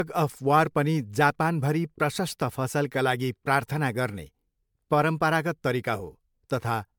tug of war पनि जापानभरि प्रशस्त फसलका लागि प्रार्थना गर्ने परम्परागत तरिका हो तथा